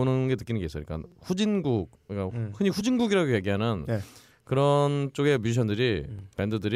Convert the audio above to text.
보는 게 느끼는 게 있어요. 그러니까 후진국 그러니까 음. 흔히 후진국이라고 얘기하는 네. 그런 쪽의 뮤지션들이 음. 밴드들이